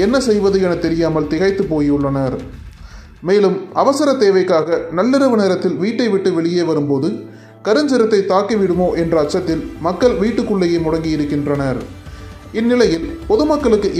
என்ன செய்வது என தெரியாமல் திகைத்து போயுள்ளனர் மேலும் அவசர தேவைக்காக நள்ளிரவு நேரத்தில் வீட்டை விட்டு வெளியே வரும்போது கருஞ்சிரத்தை தாக்கிவிடுமோ என்ற அச்சத்தில் மக்கள் வீட்டுக்குள்ளேயே முடங்கி இருக்கின்றனர் இந்நிலையில் பொதுமக்களுக்கு